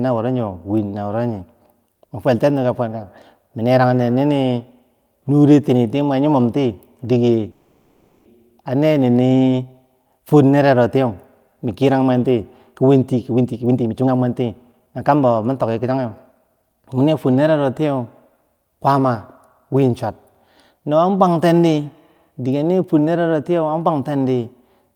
naworo yo win nawuro yeu min fwaltenti ka fwaltenti min nerag nen nini nure ti mwer timwer yimom ti dike a nenen mwer fuwor nerero tiyeu, min kiyar bwenti ki winti ki winti ki winti, min chonganmwenti, nakambo min toki kichageh tu ne fuwor nererotiyeu kwama win swuard no an bwangtendi dike ner fuwor nererotiyeu, an bwang tendi